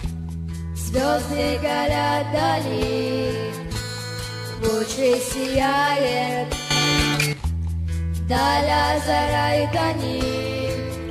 звезды горят дали, лучи сияет, даль озарает они.